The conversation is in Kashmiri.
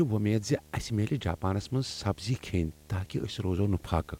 وۄمید زِ اسِہ میلِہ جاپانس منٛز سبزی کھٮ۪ن تاکِہ أسۍ روزو نہٕ فاقیہ ۔